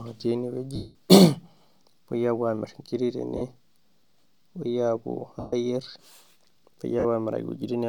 natii enewoji nepoi apuo aamir inkiri tene nepoi apuo ayier nepoi apuo amiraki iwojitin